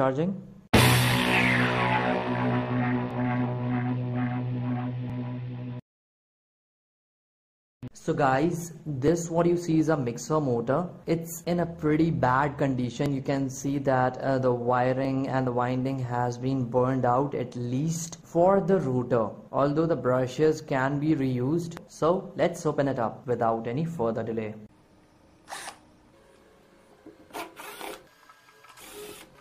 charging So guys, this what you see is a mixer motor. It's in a pretty bad condition. You can see that uh, the wiring and the winding has been burned out at least for the rotor. Although the brushes can be reused. So let's open it up without any further delay.